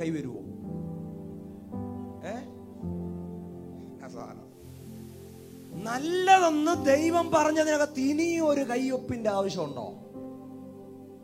കൈ വരുമോ നല്ലതെന്ന് ദൈവം പറഞ്ഞതിനകത്ത് ഇനിയും ഒരു കയ്യൊപ്പിന്റെ ആവശ്യമുണ്ടോ